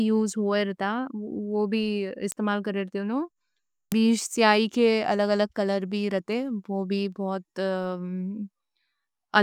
استعمال کر رہتے ہوں وہ بھی استعمال کیے رہتے وہ لوگ۔ بیس سیاہی کے الگ الگ کلر بھی رہتے وہ بھی بہت۔